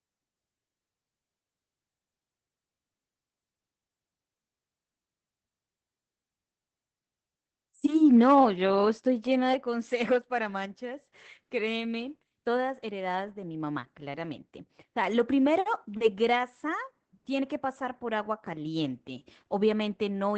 Sí, no, yo estoy llena de consejos para manchas, créeme, todas heredadas de mi mamá, claramente. O sea, lo primero, de grasa, tiene que pasar por agua caliente. Obviamente no